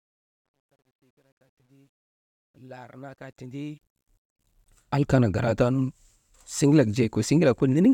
wujaa karkesee kelee kaa tindi, laar naa kaa tindii, alkaanak garataanu sinŋilak jee, sinŋilak kolii niniŋak